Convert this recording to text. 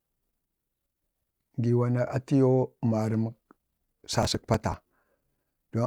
ngiwanak atiyoo marəmək sosək pata, don